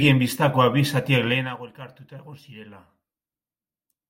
begien bistakoa bi zatiak lehenago elkartuta egon zirela.